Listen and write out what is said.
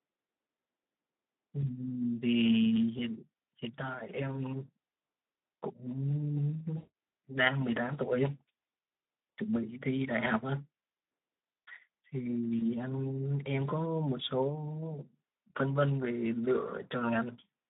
Ừm, thì hiện hiện tại em cũng đang 18 tuổi chuẩn bị thi đại học á thì anh em có một số phân vân về lựa chọn ngành